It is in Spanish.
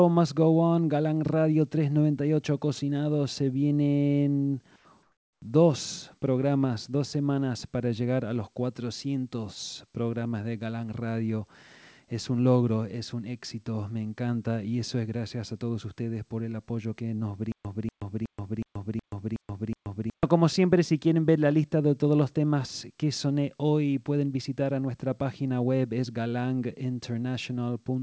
Must Go On, Galán Radio 398 Cocinado. Se vienen dos programas, dos semanas para llegar a los 400 programas de Galán Radio. Es un logro, es un éxito, me encanta y eso es gracias a todos ustedes por el apoyo que nos como siempre, si quieren ver la lista de todos los temas que soné hoy, pueden visitar a nuestra página web, es galanginternational.com.